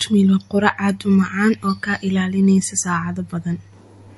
Oatmeal waa quraac aad u macaan oo kaa ilaalinaysa saacado badan.